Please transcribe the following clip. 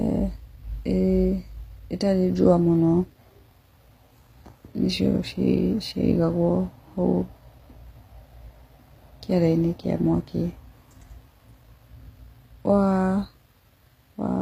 ĩtarĩ njũa mũno nĩcio ciaigagwo ũũ kĩara-inĩ kĩa mwaki, wa